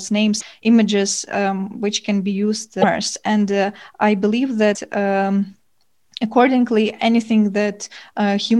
names, images, um, which can be used commerce. And I believe that. Um, accordingly anything that a human